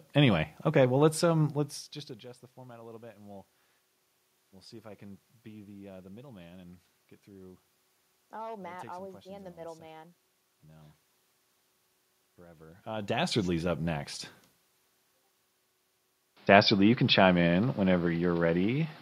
anyway, okay, well let's um let's just adjust the format a little bit and we'll we'll see if I can be the uh, the middleman and get through Oh uh, Matt, always being the middleman. I know. Forever. Uh Dastardly's up next. Dastardly, you can chime in whenever you're ready.